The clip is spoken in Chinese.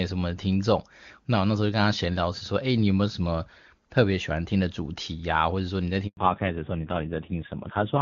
也是我们的听众。那我那时候就跟他闲聊，是说：“哎，你有没有什么？”特别喜欢听的主题呀，或者说你在听 podcast 的时候，你到底在听什么？他说他